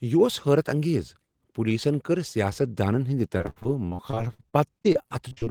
یہ اوس حیرت انگیز، پولیسن کٔر سیاست دانن ہنٛد طرفہٕ مخالفت پتہٕ تہ اتھ